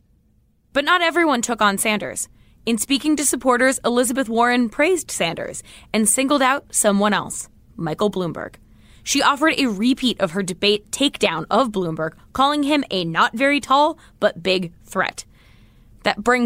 But not everyone took on Sanders. In speaking to supporters, Elizabeth Warren praised Sanders and singled out someone else, Michael Bloomberg. She offered a repeat of her debate takedown of Bloomberg, calling him a not very tall but big threat. That brings